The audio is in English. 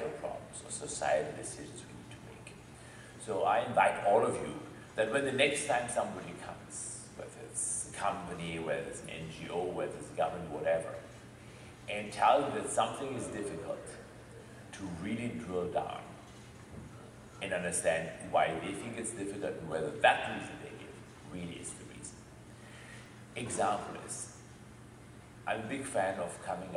problems or societal decisions we need to make. So I invite all of you that when the next time somebody comes, whether it's a company, whether it's an NGO, whether it's government, whatever, and tell them that something is difficult, to really drill down and understand why they think it's difficult and whether that reason they give really is the reason. Example is I'm a big fan of coming